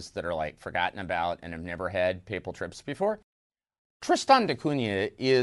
that are like forgotten about and have never had papal trips before? Tristan da Cunha is